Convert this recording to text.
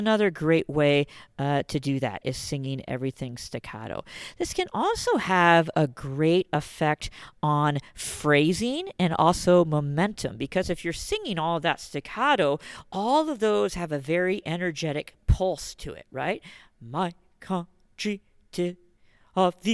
another great way uh, to do that is singing everything staccato. This can also have a great effect on phrasing and also momentum because if you're singing all that staccato, all of those have a very energetic pulse to it, right? My country of